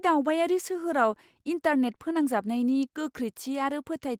दावबायारि सोहोराव इन्टारनेट फोनांजाबनायनि गोख्रैथि आरो फोथायथिआ